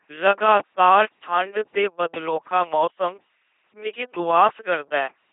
लगातार ठंड ते बदलोखा मौसम मिगी दुआस करदा ऐ ।